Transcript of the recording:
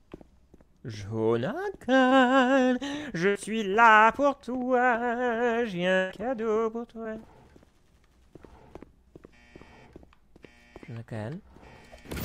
Jonathan Je suis là pour toi J'ai un cadeau pour toi. Jonathan